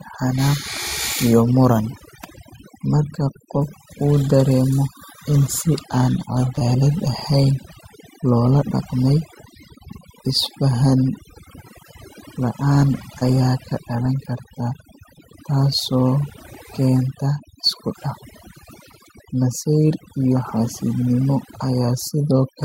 xanaaq iyo muran. Marka qof uu dareemo in si aan cadaalad ahayn loola dhaqmay, isfaham la’aan ayaa ka dhalan karta taasoo keenta isku dhac. Masayr iyo xaasidnimo ayaa sidoo